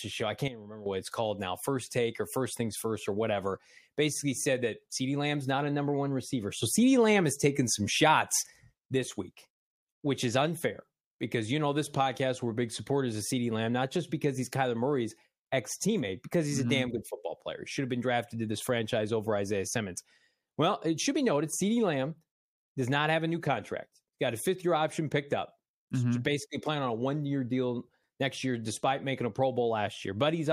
show. I can't remember what it's called now. First take or first things first or whatever. Basically said that CeeDee Lamb's not a number one receiver. So CeeDee Lamb has taken some shots this week, which is unfair because you know this podcast we're big supporters of CeeDee Lamb, not just because he's Kyler Murray's ex teammate, because he's mm-hmm. a damn good football player. He should have been drafted to this franchise over Isaiah Simmons. Well, it should be noted CeeDee Lamb does not have a new contract. got a fifth year option picked up mm-hmm. basically plan on a one year deal next year, despite making a Pro Bowl last year. But he's